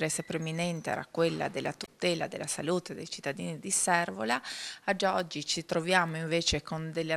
preminente era quella della tutela della salute dei cittadini di Servola. A già oggi ci troviamo invece con delle